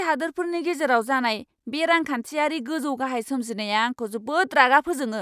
हादोरफोरनि गेजेराव जानाय बे रांखान्थियारि गोजौ गाहाय सोमजिनाया आंखौ जोबोद रागा फोजोङो!